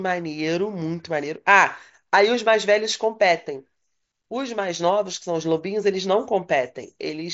maneiro, muito maneiro. Ah, aí os mais velhos competem. Os mais novos, que são os lobinhos, eles não competem. Eles